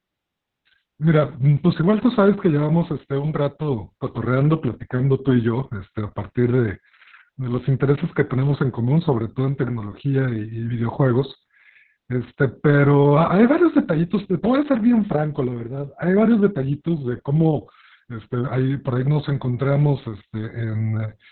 Mira, mm, pues igual tú sabes que llevamos este, un rato cotorreando, platicando tú y yo, este, a partir de, de los intereses que tenemos en común, sobre todo en tecnología y, y videojuegos. Este, pero hay varios detallitos, te te voy a ser bien franco, la verdad. Hay varios detallitos de cómo, este, ahí, por ahí nos encontramos, este, en, eh,